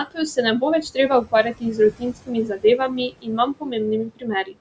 se ne bo več treba ukvarjati z rutinskimi zadevami in manj pomembnimi primeri.